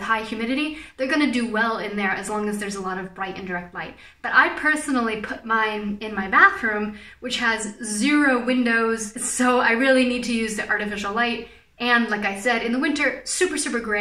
high humidity, they're gonna do well in there as long as there's a lot of bright indirect light. But I personally put mine in my bathroom, which has zero windows, so I really need to use the artificial light. And like I said, in the winter, super, super